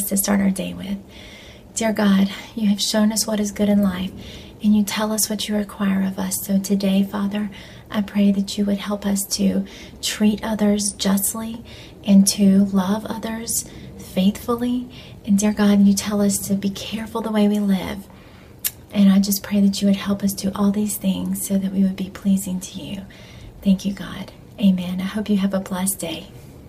to start our day with. Dear God, you have shown us what is good in life, and you tell us what you require of us. So today, Father, I pray that you would help us to treat others justly and to love others faithfully. And dear God, you tell us to be careful the way we live. And I just pray that you would help us do all these things so that we would be pleasing to you. Thank you, God. Amen. I hope you have a blessed day.